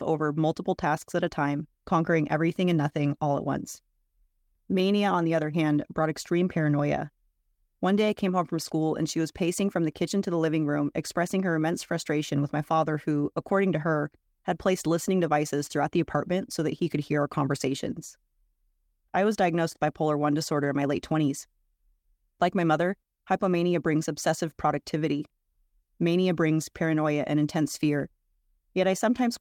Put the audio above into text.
over multiple tasks at a time, conquering everything and nothing all at once. Mania, on the other hand, brought extreme paranoia. One day I came home from school and she was pacing from the kitchen to the living room, expressing her immense frustration with my father, who, according to her, had placed listening devices throughout the apartment so that he could hear our conversations. I was diagnosed with bipolar 1 disorder in my late 20s. Like my mother, hypomania brings obsessive productivity. Mania brings paranoia and intense fear. Yet I sometimes